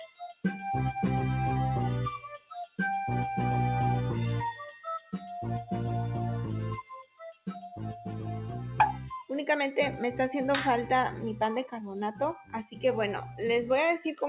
me está haciendo falta mi pan de carbonato, así que bueno, les voy a decir cómo